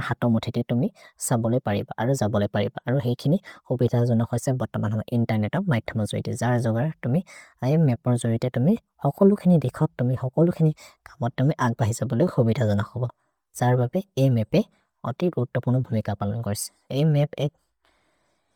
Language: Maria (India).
हतो मोथे ते तुम्हि सबोले परिब अरो जबोले परिब अरो हेकिनि होबि धब जोन होइसे बत्तमन् हुम इन्तेर्नेत् उप् मैथम जोइते जर् जो गर तुम्हि अय मप् अर् जोइते तुम्हि हकोलु किनि देख तुम्हि हकोलु किनि कमत् तुम्हि अग् बहिसो बोले होबि धब जोन होबो जर् बपे ए मप् ए अति उर्त पुनो भुमिक अपलन् गोर्सि, ए मप् ए